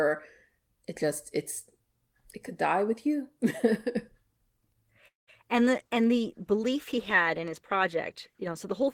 it just, it's, it could die with you. and the and the belief he had in his project you know so the whole